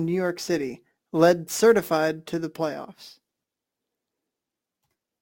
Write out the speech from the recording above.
New York City, led Certified to the playoffs.